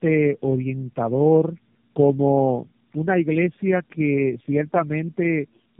ente orientador, como una iglesia que ciertamente